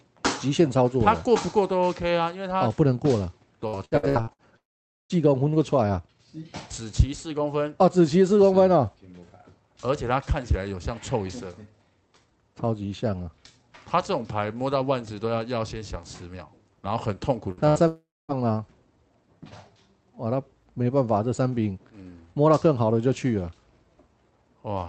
极限操作，他过不过都 OK 啊，因为他哦不能过了，哦下家，四公分都出来啊，紫棋四公分，哦，紫棋四公分哦，而且他看起来有像臭一色，超级像啊，他这种牌摸到万子都要要先想十秒，然后很痛苦的，那三放啊，哇他没办法这三饼，摸到更好的就去了，哇